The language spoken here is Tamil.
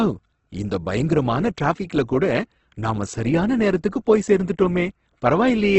இந்த பயங்கரமான டிராஃபிக்ல கூட நாம சரியான நேரத்துக்கு போய் சேர்ந்துட்டோமே, பரவாயில்லையே!"